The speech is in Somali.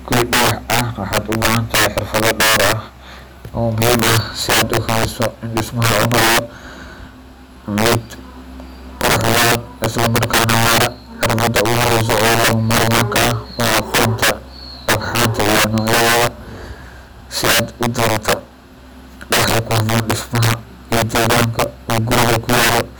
guri dhagax ah, waxaad u baahan tahay xirfado dhowr ah oo muhiim ah si aad u hubiso in dhismaha uu noqdo mid adag, qurux badan, isla markaana waara. Xirfadda ugu horreysa ee lagama maarmaanka ah waa aqoonta dhagxanta iyo noocyadooda, si aad u doorato dhagaxyo ku habboon dhismaha iyo deegaanka uu gurigu ku yaallo,